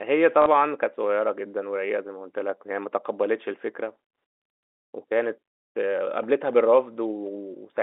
هي طبعا كانت صغيره جدا ورقيقه زي ما قلت لك هي ما تقبلتش الفكره وكانت آه، قابلتها بالرفض و-